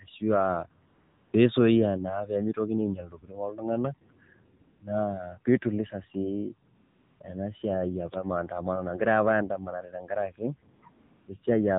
ashu a pee isuai naa pee mitokini ainyal ntokitin oltung'anak, naa piituliza sii ena siai apa e maandamano nagirai apa aindamana tenkaraki esiai